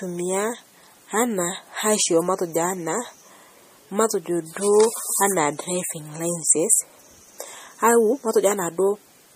keitumia anaa aisho matojo anaa matejo duo ana driving licence au matejo duo ana